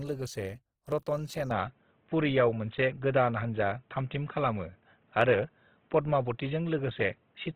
लोगोसे, रतन सेनआ पुरीयाव मोनसे गोदान हानजा थामथिम खालामो आरो पद्मावतिजों लोगोसे